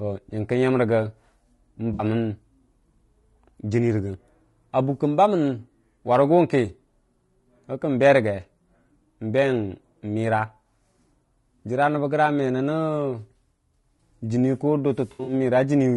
nyənkə yəm bamən jənni rəgən a buk kən bamən jənni warəgungkə kə kən berəgə mira jərra nəbbəgram me nən ni duk kə mərra jənnə